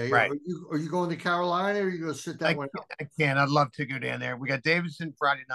right? Are you, are you going to Carolina, or are you going to sit that I one? Out? I can. I'd love to go down there. We got Davidson Friday